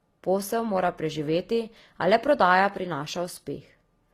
Posel mora preživeti, a le prodaja prinaša uspeh.